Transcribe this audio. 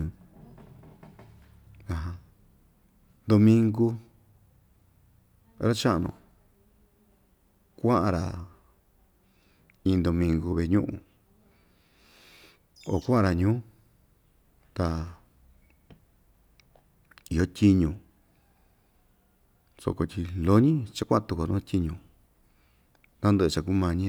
dominku ra‑cha'nu kua'an‑ra iin ndominku veñu'u o kua'an‑ra ñuu ta iyo tyiñu soko tyi loñi cha kua'an tukuo nu tyiñu nandɨ'ɨ chakumañi